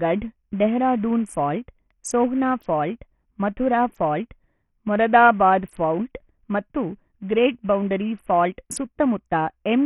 Dehradun fault, Sohna fault, Mathura fault, Moradabad fault ಮತ್ತು great boundary fault ಸುತ್ತಮುತ್ತ